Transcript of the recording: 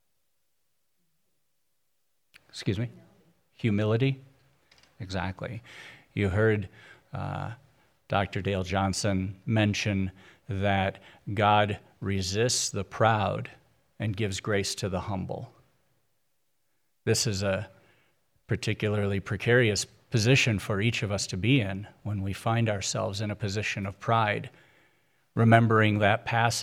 Excuse me? Humility? Exactly. You heard uh, Dr. Dale Johnson mention that God resists the proud and gives grace to the humble. This is a particularly precarious position for each of us to be in when we find ourselves in a position of pride, remembering that passage.